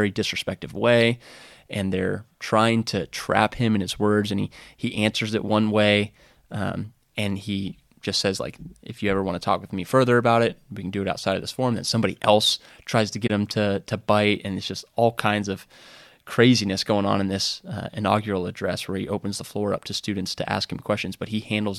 disrespectful way and they're trying to trap him in his words and he he answers it one way um, and he just says like if you ever want to talk with me further about it we can do it outside of this forum then somebody else tries to get him to to bite and it's just all kinds of craziness going on in this uh, inaugural address where he opens the floor up to students to ask him questions but he handles